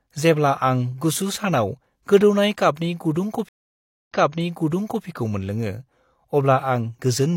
जेब्ला आं गुसु सानाव गोदौनाय कापनि गुदुं कफिखौ मोनलोङो, अब्ला आं गोजोन